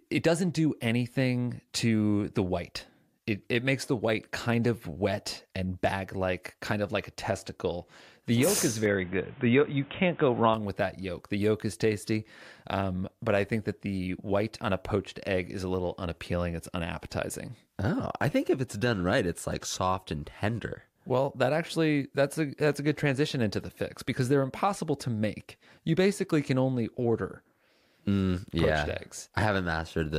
it doesn't do anything to the white. It, it makes the white kind of wet and bag like, kind of like a testicle. The yolk is very good. The yolk, you can't go wrong with that yolk. The yolk is tasty, um, but I think that the white on a poached egg is a little unappealing. It's unappetizing. Oh, I think if it's done right, it's like soft and tender. Well, that actually that's a that's a good transition into the fix because they're impossible to make. You basically can only order mm, poached yeah. eggs. I haven't mastered